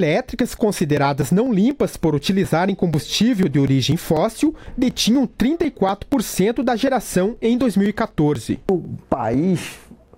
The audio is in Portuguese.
termoelétricas, consideradas não limpas por utilizarem combustível de origem fóssil, detinham 34% da geração em 2014. O país